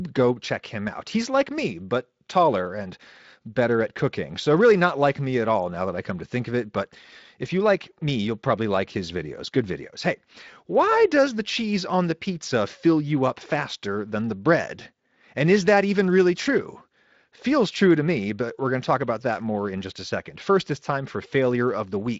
Go check him out. He's like me, but taller and better at cooking. So, really, not like me at all now that I come to think of it. But if you like me, you'll probably like his videos. Good videos. Hey, why does the cheese on the pizza fill you up faster than the bread? And is that even really true? Feels true to me, but we're going to talk about that more in just a second. First, it's time for failure of the week.